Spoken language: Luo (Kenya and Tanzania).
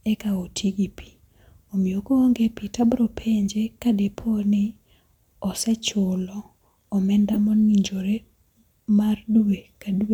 eka oti gi pi. Omiyo ka oonge pi tabro penje kadiponi osechulo omenda mowinjore mar dwe ka dwe